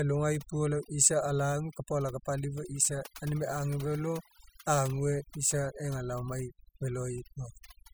alogai puo lau isa alauga kapa ao alakapalifua lai agufelo ague isa ega laomai feloi.